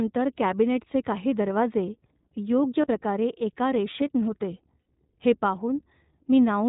कॅबिनेटचे काही दरवाजे योग्य प्रकारे एका रेषेत नव्हते हे पाहून मी नाउमेद